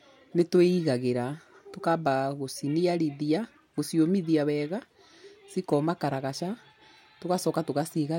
nĩtwĩigagĩra tũkamba gũciniarithia, gũciũmithia wega cikoma karagaca, tũgacoka tũgacĩiga